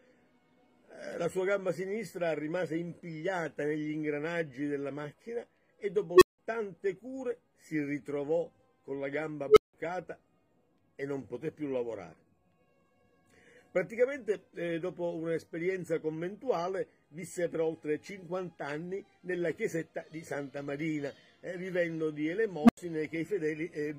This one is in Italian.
Eh, la sua gamba sinistra rimase impigliata negli ingranaggi della macchina e dopo tante cure si ritrovò con la gamba bloccata e non poté più lavorare. Praticamente eh, dopo un'esperienza conventuale visse per oltre 50 anni nella chiesetta di Santa Marina, eh, vivendo di elemosine che i fedeli eh,